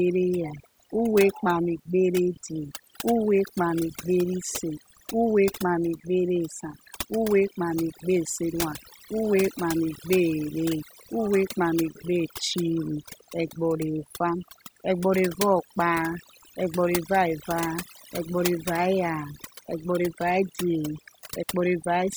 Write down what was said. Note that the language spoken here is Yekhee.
igberi era, uwe ikpami igberi edge, uwe ikpami igberi ise, uwe ikpami igberi esa, uwe ikpami igberi serua, uwe ikpami igberi ere, uwe ikpami igberi itchiri, egbori eva, egbori eva okpa, egbori eva eva, egbori eva era, egbori eva edge, egbori eva